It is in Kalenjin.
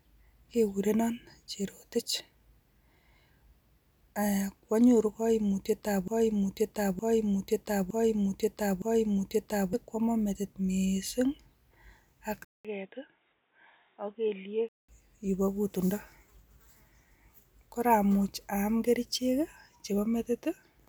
kegurenan cherotich. Ee! Kwonyoru kaimutietab kwaman metit mising ak teget ii ak kelyek yupo kutundo. Koramuch aam kerichek ii chebo metit ii